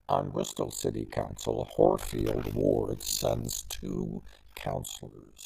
On Bristol City Council, Horfield ward sends two councillors.